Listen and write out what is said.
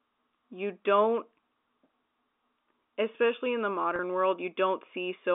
you don't especially in the modern world, you don't see so